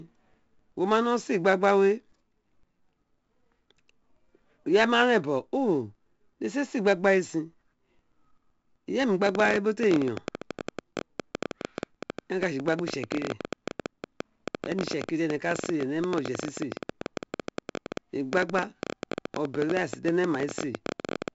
wo ma no si ee igbagba we ireye ma rin bogho ó nesin siee lgbagba we sin eyl emi lgbagba we ti ee yon eren ka tsl lgba gba itsekiri to ri ene itsekiri ene trs si ee ene ma oje sise igbagba obeyen dr ene ma sise